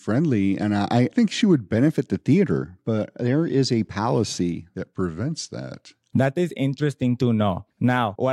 friendly, and I, I think she would benefit the theater. But there is a policy that prevents that. That is interesting to know. Now, what